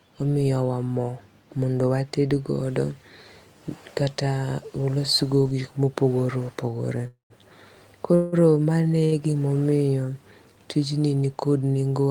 omiyowa mo mondowatedgodo kata walosgodo gik ma opogore opogore, koro mano e gima omiyo tijni nikod nengo'